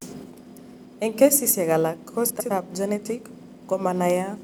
Eng' kesisiek alak kosit ab genetic komanaiyat